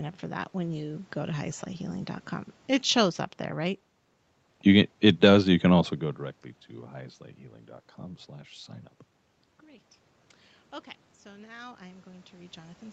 up for that when you go to highestlighthealing.com. It shows up there, right? You can, it does. You can also go directly to highestlighthealing.com slash sign up. Great. Okay, so now I'm going to read Jonathan's bio.